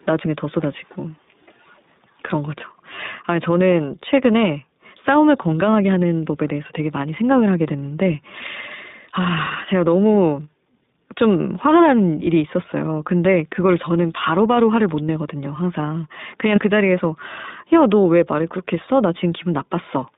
나중에 더 쏟아지고 그런 거죠. 아, 저는 최근에 싸움을 건강하게 하는 법에 대해서 되게 많이 생각을 하게 됐는데, 아, 제가 너무 좀 화가 나는 일이 있었어요. 근데 그걸 저는 바로바로 바로 화를 못 내거든요, 항상. 그냥 그 자리에서, 야, 너 왜 말을 그렇게 했어? 나 지금 기분 나빴어.